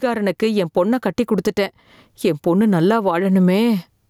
குடிகாரனுக்கு என் பொண்ணை கட்டி குடுத்திட்டேன், என் பொண்ணு நல்லா வாழனுமே.